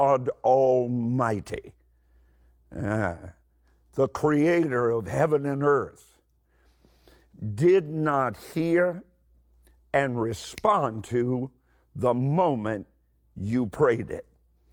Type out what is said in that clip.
God Almighty, uh, the creator of heaven and earth, did not hear and respond to the moment you prayed it.